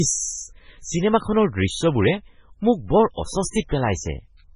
ইচ! চিনেমাখনৰ দৃশ্যবোৰে মোক বৰ অস্বস্তিত পেলাইছে।